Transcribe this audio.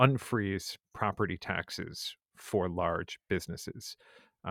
unfreeze property taxes for large businesses.